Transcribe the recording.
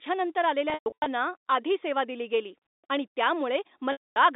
माझ्यानंतर आलेल्या लोकांना आधी सेवा दिली गेली आणि त्यामुळे मला राग